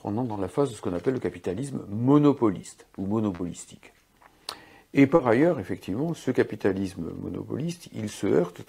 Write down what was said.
dans la phase de ce qu'on appelle le capitalisme monopoliste ou monopolistique. Et par ailleurs, effectivement, ce capitalisme monopoliste, il se heurte